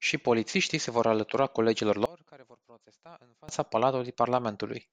Și polițiștii se vor alătura colegilor lor, care vor protesta în fața Palatului Parlamentului.